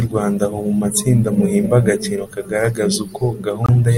u rwanda ahomu matsinda muhimbe agakino kagaragaza uko gahunda